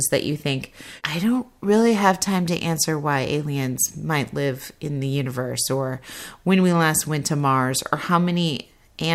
that you think, I don't really have time to answer why aliens might live in the universe, or when we last went to Mars, or how many